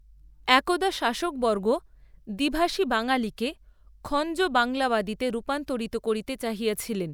একদা শাসকবর্গ দ্বিভাষী বাঙালিকে, খঞ্জ বাংলাবাদীতে রূপান্তরিত করিতে চাহিয়াছিলেন